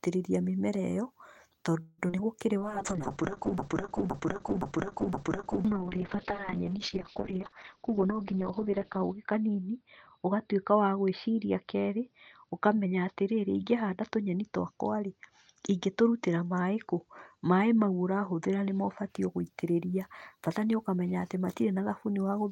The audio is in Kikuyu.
wagũitĩrĩria mĩmera ĩyo, tondũ nĩgũkĩrĩ watho, na mbura kũu noũrĩbatara nyeni ciakũrĩa, koguo nonginya ũhũthĩre kaũgĩ kanini, ũgatuĩka wagwĩciria kerĩ, ũkamenya atĩrĩrĩ, ingĩhanda tũnyeni twakwa rĩ, ingĩtũrutĩra maaĩ kũ. Maaĩ mau ũrahũthĩra nĩmo ũbatiĩ gũitĩrĩria, bata nĩũkamenya atĩ matirĩ na thabuni wa